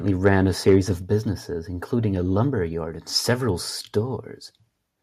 ran a series of businesses, including a lumberyard and several stores.